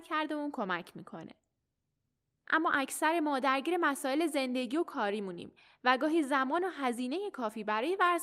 کرده اون کمک میکنه. اما اکثر ما درگیر مسائل زندگی و کاری مونیم و گاهی زمان و هزینه کافی برای ورزش